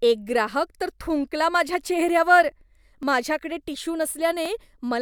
एक ग्राहक तर थुंकला माझ्या चेहऱ्यावर. माझ्याकडे टिश्यू नसल्याने, मला